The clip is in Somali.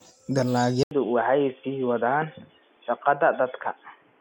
dalagyadu waxay sii wadaan shaqada dadka.